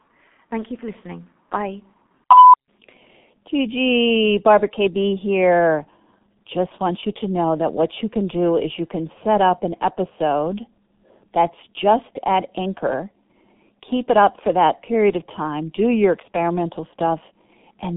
Thank you for listening. Bye. Gigi, Barbara KB here. Just want you to know that what you can do is you can set up an episode that's just at Anchor. Keep it up for that period of time, do your experimental stuff, and